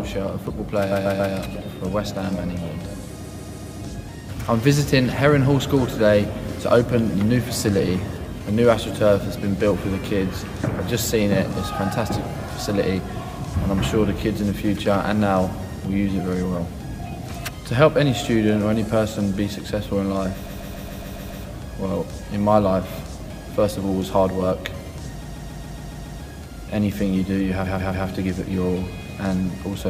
Wilshere, a football player for West Ham and England. I'm visiting Heron Hall School today to open the new facility. A new AstroTurf has been built for the kids. I've just seen it, it's a fantastic facility and I'm sure the kids in the future and now will use it very well. To help any student or any person be successful in life, well, in my life, first of all was hard work. Anything you do, you have to give it your all and also